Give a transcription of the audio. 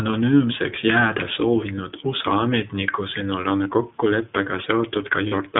anonüümseks jääda soovinud USA ametniku sõnul on kokkuleppega seotud ka